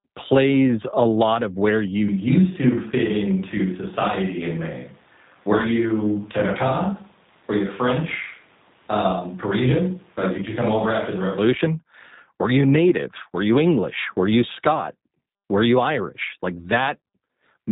Plays a lot of where you used to fit into society in Maine. Were you Quebecois? Were you French? Um, Parisian? Like, did you come over after the revolution? Were you native? Were you English? Were you Scot? were you Irish? Like that